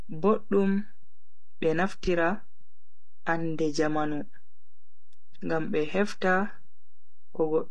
Boddum be naftira ande jamanu ngam be hefta ko goddo